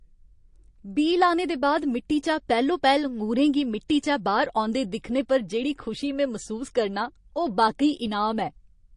बीऽ लाने दे बाद मिट्टी चा पैह्लो पैह्ल ङूरें गी मिट्टी चा बाह्र औंदे दिक्खने पर जेह्ड़ी खुशी में मसूस करनां ओह् बाकई इनाम ऐ।